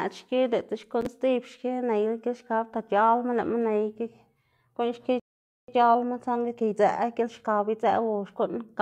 xki diꞌltsa xkuꞌn sdzib xki neyla gilxkab axta c̲h̲alma lëꞌma ney guꞌn xki c̲h̲alma, saꞌnga kë idzëꞌ gilxkab idzëꞌ o xkuꞌn